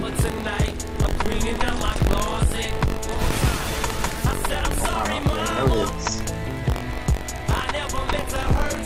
But tonight, I'm cleaning out my closet. I said, I'm sorry, mama. I never meant to hurt